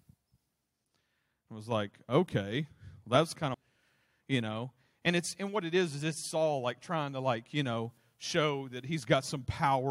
I was like, okay, well, that's kind you know. And it's and what it is is it's Saul like trying to like, you know, show that he's got some power